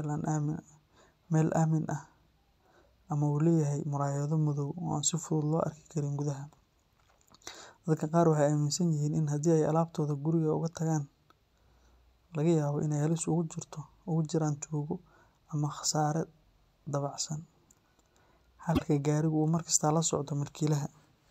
meel ammaan ah ama uu leeyahay muraayado madow oo aan si fudud loo arki karin gudaha. Dadka qaar waxay aaminsan yihiin in haddii ay alaabtooda guriga kaga tagaan laga yaabo inay halis ugu jirto tuugo ama khasaare dabacsan, halka gaariga uu inta badan la socdo mulkiilaha.